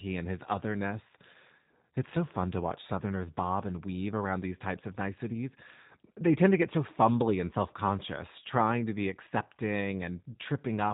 he and his otherness. It's so fun to watch Southerners bob and weave around these types of niceties. They tend to get so fumbly and self conscious, trying to be accepting and tripping up